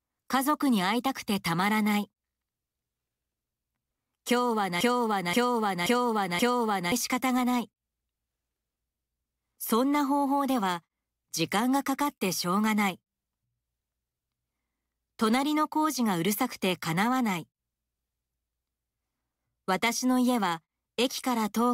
家族に会いたくてたまらない今日は何で仕方がないそんな方法では時間がかかってしょうがない隣の工事がうるさくてかなわない私の家は駅から遠